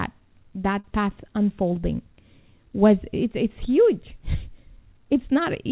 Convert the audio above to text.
that, that path unfolding was, it's it's huge. it's not